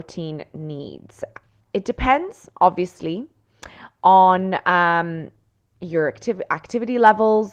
protein needs? it depends, obviously, on um, your activity levels,